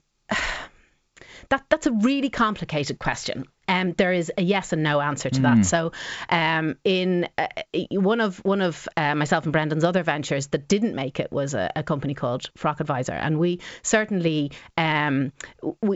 That, that's a really complicated question um, there is a yes and no answer to mm. that. Hmm. So, um, in uh, one of one of uh, myself and Brendan's other ventures that didn't make it was a, a company called Frock Advisor, and we certainly um, we